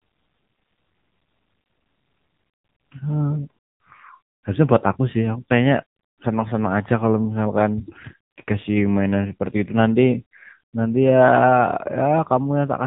Hmm, Harusnya buat aku sih, aku kayaknya senang-senang aja kalau misalkan dikasih mainan seperti itu nanti nanti ya ya kamu yang tak